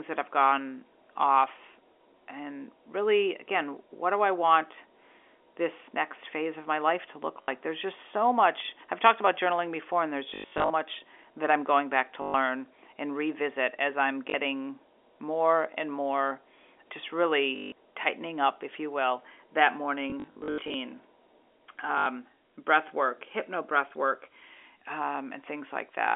that have gone off, and really, again, what do I want this next phase of my life to look like. There's just so much. I've talked about journaling before, and there's just so much that I'm going back to learn and revisit as I'm getting more and more just really tightening up, if you will, that morning routine. Um, breath work, hypno breath work, um, and things like